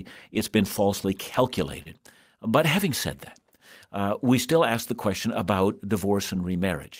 it's been falsely calculated. But having said that, uh, we still ask the question about divorce and remarriage.